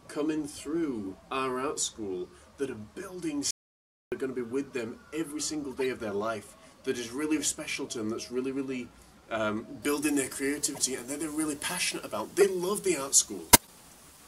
coming through our art school that are building are going to be with them every single day of their life, that is really special to them, that's really, really um, building their creativity, and that they're really passionate about. They love the art school.